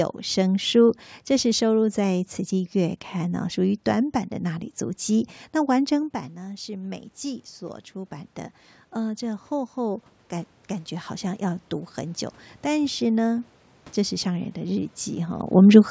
有声书，这是收录在《慈记月刊》呢，属于短版的《纳履足迹》。那完整版呢是美记所出版的，呃，这厚厚感感觉好像要读很久，但是呢，这是上人的日记哈，我们如